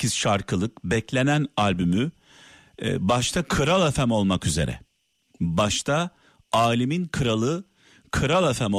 şarkılık beklenen albümü e, başta Kral Efem olmak üzere başta Alimin Kralı Kral Efem